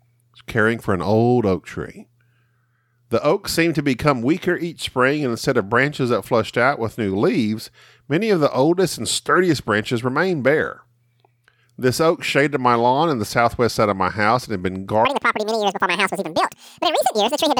caring for an old oak tree. The oak seemed to become weaker each spring, and instead of branches that flushed out with new leaves, many of the oldest and sturdiest branches remained bare. This oak shaded my lawn in the southwest side of my house and had been guarding the property many years before my house was even built. But in recent years, the tree had been